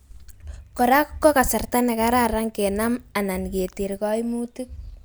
korak ko kasarta nekararan kenam anan keter koimutik